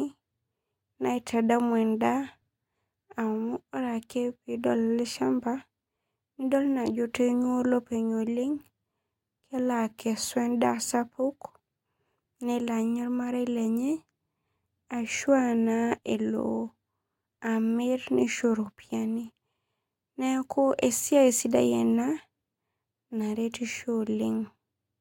naitadanu endaa amu ore ake pidol ele shamba nidil ajo etanyua olopeny oleng kelakesu endaa sapuk nelo anya ormarei lenye ashu a elo amir nisho ropiyani neaku esiai sidai ena naretisho oleng.